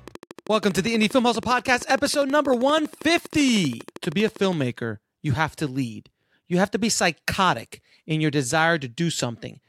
Welcome to the Indie Film Hustle Podcast, episode number 150. To be a filmmaker, you have to lead. You have to be psychotic in your desire to do something.